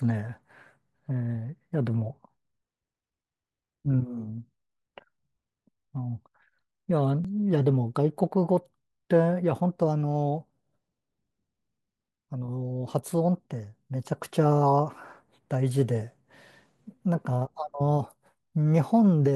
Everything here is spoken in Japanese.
ね。えーいや、でも、うん、あのいや、いや、でも外国語って、いや、本当あの、あの、発音ってめちゃくちゃ大事で、なんか、あの、日本